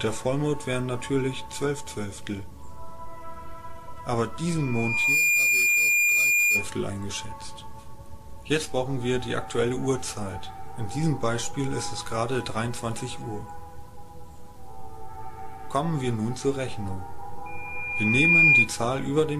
der Vollmond wären natürlich 12 Zwölftel aber diesen Mond hier habe ich auf 3 Zwölftel eingeschätzt. Jetzt brauchen wir die aktuelle Uhrzeit. In diesem Beispiel ist es gerade 23 Uhr. Kommen wir nun zur Rechnung. Wir nehmen die Zahl über den